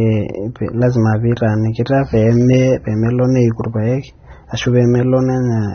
lasima pee itaniki pemelo nemeik irpaek ashu pemelo nenya